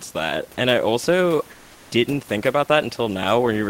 that and i also didn't think about that until now when you were